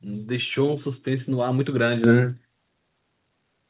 Deixou um suspense no ar muito grande, né?